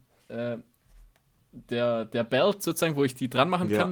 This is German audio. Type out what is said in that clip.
äh, der, der Belt sozusagen, wo ich die dran machen ja. kann,